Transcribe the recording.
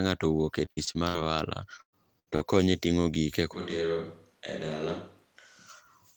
ng'ato owuok e tich mar ohala to okonye ting'o gike kotero e dala.